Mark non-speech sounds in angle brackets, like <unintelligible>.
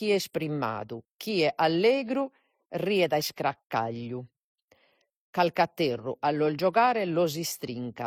chie est primmadu, chie allegru riet a <unintelligible> carc'atteru a los giogare los <unintelligible>